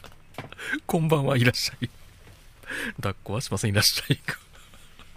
んばんはいらっしゃい。抱っこはしません、いらっしゃい。